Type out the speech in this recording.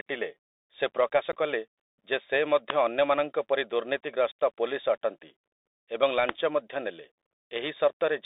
ଭେଟିଲେ ସେ ପ୍ରକାଶକଲେ ଯେ ସେ ମଧ୍ୟ ଅନ୍ୟମାନଙ୍କ ପରି ଦୁର୍ନୀତିଗ୍ରସ୍ତ ପୋଲିସ୍‌ ଅଟନ୍ତି ଏବଂ ଲାଞ୍ଚ ମଧ୍ୟ ନେଲେ ଏହି ସର୍ତ୍ତରେ